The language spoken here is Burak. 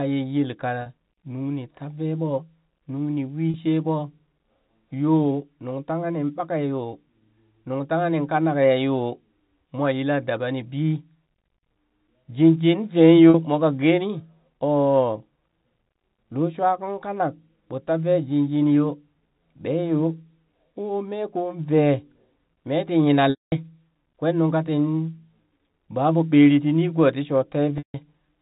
yelka nungni ta vee ɓo, nung ni wiishe ɓo yo nungtanghe nin ɓake ya yo, nungtanghe nin kanak ya yo, mwa yila daba ni bii, jinjin veen yo moka geni, ooh lo shua kung kanak, ɓo tavee jinjin yo, ɓee yo, woo mee koon vee, mee tii nyina kwee nun ka tin ba ɓoo ɓere tii nigoo tii shoo tee